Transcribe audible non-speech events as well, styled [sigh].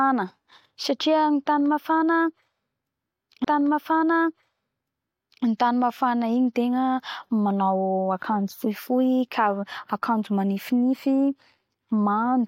satria amy tany mafana satria amy tany mafana igny tegna manao akanjo foifoy [unintelligible] akanjo manifinify mandro